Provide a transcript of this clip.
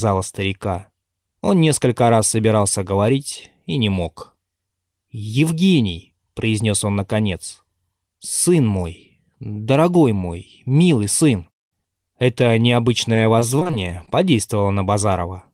старика. Он несколько раз собирался говорить и не мог. «Евгений», — произнес он наконец, — «сын мой, дорогой мой, милый сын, это необычное воззвание подействовало на Базарова.